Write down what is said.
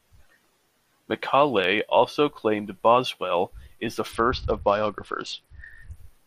Macaulay also claimed Boswell is the first of biographers.